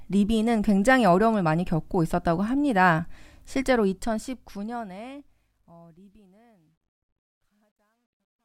리비는 굉장히 어려움을 많이 겪고 있었다고 합니다. 실제로 2019년에 어, 리비는 가장